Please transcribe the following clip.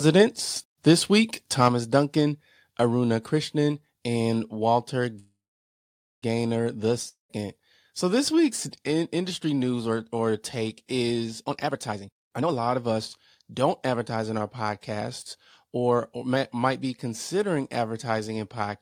residents this week Thomas Duncan, Aruna Krishnan, and Walter Gainer II. So, this week's in- industry news or, or take is on advertising. I know a lot of us don't advertise in our podcasts or, or may, might be considering advertising in podcasts.